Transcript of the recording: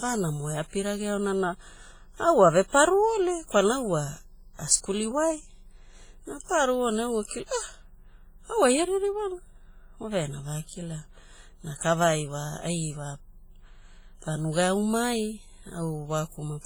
vanamo eapirageao na na au ave paruole kwalana au wa askuliwai. Na aparuo ne au akilao, a au ai aririwana, waveaina avakilaao. Na kavai wa ai wa vanuga aumai, au waauku